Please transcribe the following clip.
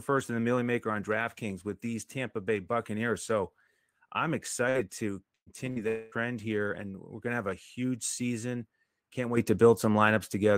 first in the Milly Maker on DraftKings with these Tampa Bay Buccaneers. So I'm excited to continue trend here, and we're going to have a huge season. Can't wait to build some lineups together